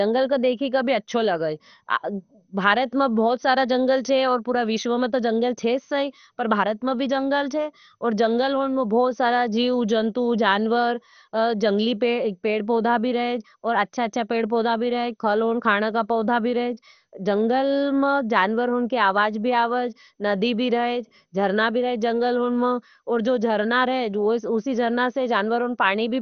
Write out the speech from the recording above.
जंगल का देखी का भी अच्छो लगाईज। भारत में बहुत सारा जंगल है और पुरा विश्व में तो जंगल है सभी, पर भारत में भी जंगल है। जंगल में बहुत सारा जीव, जन्तू, जानवर, जंगली पेड पोधा भी रहेज। जंगल में जानवर के आवाज भी आवाज, नदी भी रहेज, जंगल में झरना भी रहेज। जो झरना रहेज, उसी जर्ना से जानवर पानी भी